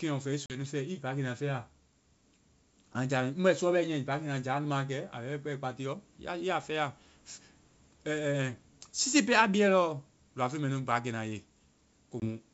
keŋlɔ fɛ. I súuɛ nu fɛ. I páakena fɛa. Aa jaa-kiimu mu bɛ suɔ niiɛ, páakena jaa nu maa kɛ? A bɛ bɛɛ kɛ kpatiɔ. I ya fɛ ya-ɛɛ sisi pɛ a bie lɔɔ, loafeŋ mɛ nu páakena ye. komu,